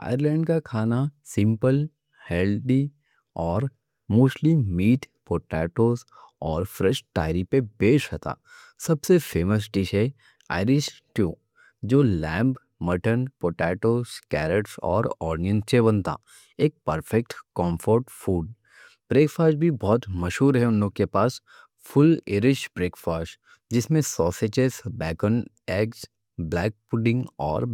آئرلینڈ کا کھانا سمپل، ہیلدی اور موسٹلی میٹ، پوٹیٹوز اور فریش ڈیری پہ بیسڈ رہتا۔ سب سے فیمس ڈِش آئریش اسٹو ہے، جو لیمب، مٹن، پوٹیٹوز، کیرٹس اور آنینز سے بنتا۔ ایک پرفیکٹ کمفرٹ فوڈ۔ بریکفاسٹ بھی بہت مشہور ہے، انہوں کے پاس فل آئریش بریکفاسٹ جس میں ساسیجز، بیکن، ایگز، بلیک پڈنگ اور